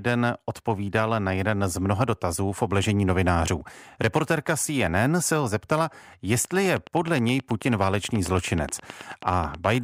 Biden odpovídal na jeden z mnoha dotazů v obležení novinářů. Reporterka CNN se ho zeptala, jestli je podle něj Putin válečný zločinec. A Biden